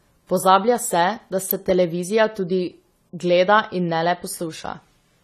Pozablja se, da se televizija tudi gleda in ne le posluša.